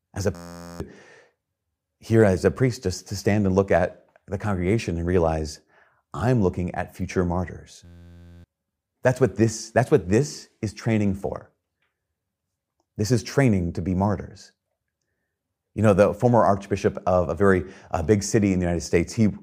As to here as a priest, just to stand and look at the congregation and realize I'm looking at future martyrs. That's what this, that's what this is training for. This is training to be martyrs. You know, the former archbishop of a very uh, big city in the United States, he,